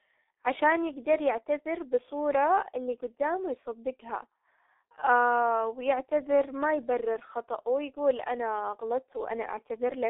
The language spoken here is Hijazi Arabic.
عشان يقدر يعتذر بالصورة اللي قدامه يصدقها ويعتذر، ما يبرر خطأه، ويقول انا غلطت وانا اعتذرلك